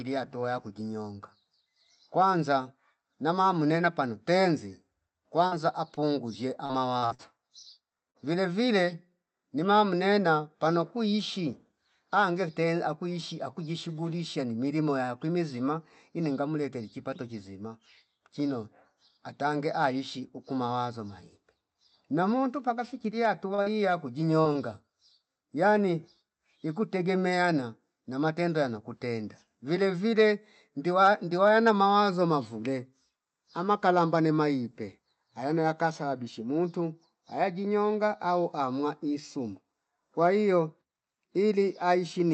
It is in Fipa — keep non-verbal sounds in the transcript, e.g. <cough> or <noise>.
atola kujinyonga kwanza na munena pano tenzi kwanza apanguzie amawazo <noise> vile vile nima mnena pano kuishi angerten, akuishi akujishughulisha ni milimo yakwi mizima ininga mlete richipato chizima chino. Atange aishi uku mawazo maipe na muntu paka fikiria hatua hii ya kujinyonga <noise> yani ikutegemeana na matendo yano kutenda vile vile ndiwaya ndiwayana mawazo mavule ama kalambane mayipe ayono ya kasababishe muntu aya jinyonga au amwa insuma kwa hio ili aishi